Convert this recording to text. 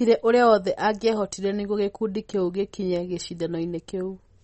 ũrĩa wothe angĩahotire nĩguo gĩkundi kĩu gĩkinye gĩcindano-inĩ kĩu.